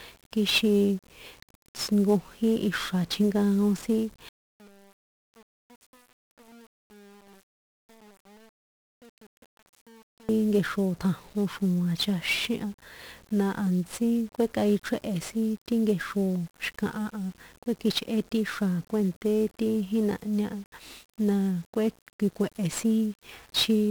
kixin nkojín ixra̱ tjinkoan sin na nkojín sin kꞌuéníhi na o̱ chrán namé kuekichréha sin ti nkexro tjanjon xroa̱n chaxín a na a̱ntsí kuekꞌajichréhe sin ti nkexro xi̱kaha kuekichꞌe ti xra̱ kuènṭé ti jínahña a, na kuekikue̱he sin